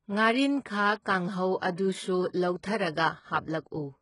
ꯉꯥꯔꯤꯟꯈꯥ ꯀꯥꯡꯍꯧ ꯑꯗꯨꯁꯨ ꯂꯧꯊꯔꯒ ꯍꯥꯞꯂꯛꯎ꯫